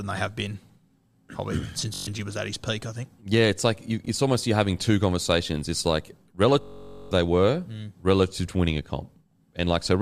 than they have been probably since Benji was at his peak. I think. Yeah, it's like you, it's almost you're having two conversations. It's like relative they were, mm. relative to winning a comp. And like so,